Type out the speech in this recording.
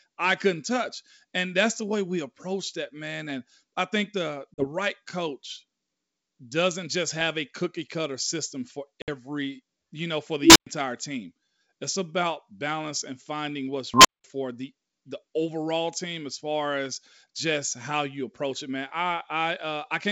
I couldn't touch. And that's the way we approach that, man. And I think the right coach doesn't just have a cookie cutter system for every, you know, for entire team. It's about balance and finding what's for the the overall team as far as just how you approach it, man. I I uh, I can't